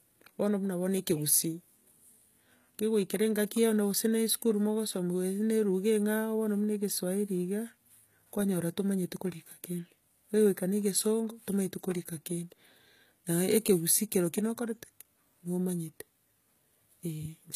Bono buna bono ekegusii, gekoikera engaki bono gose na esukuru mogosomiwa gose na eruga eng'ao bono buna egeswaeri iga, kwanyora tomanyeti korika kende, kegoika na egesongo tomaeti korika kende, ekegusii kerokio nokoreti ki? Nomanyete, eh, inche